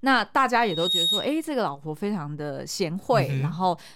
那大家也都觉得说，哎，这个老婆非常的贤惠，然后